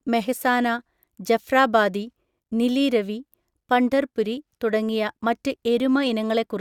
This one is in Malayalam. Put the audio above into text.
മെഹ്സാന, ജഫ്രാബാദി, നിലി രവി, പണ്ഡര്പുരി തുടങ്ങിയ മറ്റ് എരുമ ഇനങ്ങളെക്കുറിച്ചും